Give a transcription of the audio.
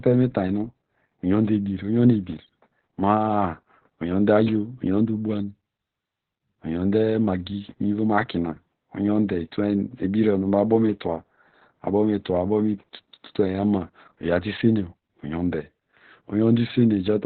minwitanyn nu uyonde ebir ma- a uyorde ayo uyonde ubuan uyorde magi mivom akiyor inyonde ebiriyo nubaw abomitwa, abomibwa, abomitwanya ma uyate isenio uyonde uyorde isenu